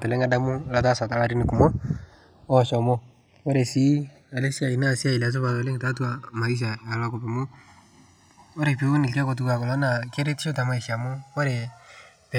oleng adamu lataasa tolarin kumok oshomo , ore sii ena siaai naa siaai letipat oleng tiatua maisha elakop amu ore ilkieek otiu naa keretisho te maisha amu ore